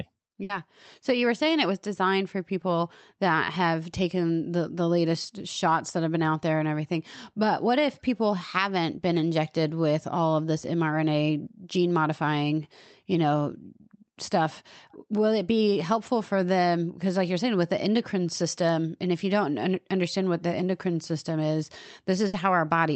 yeah so you were saying it was designed for people that have taken the, the latest shots that have been out there and everything but what if people haven't been injected with all of this mrna gene modifying you know stuff will it be helpful for them because like you're saying with the endocrine system and if you don't un- understand what the endocrine system is this is how our body